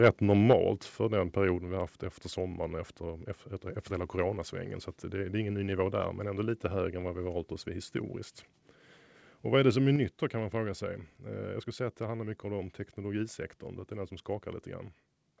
rätt normalt för den perioden vi haft efter sommaren efter, efter, efter hela coronasvängen. Så det, det, är ingen ny nivå där, men ändå lite högre än vad vi valt oss vid historiskt. Och vad är det som är nytt då kan man fråga sig. Eh, jag skulle säga att det handlar mycket om teknologisektorn, det är den som skakar lite grann.